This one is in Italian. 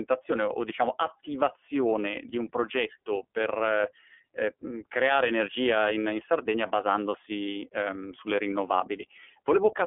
o, diciamo attivazione di un progetto per eh, eh mm, creare energia in, in Sardegna basandosi um, sulle rinnovabili. Volevo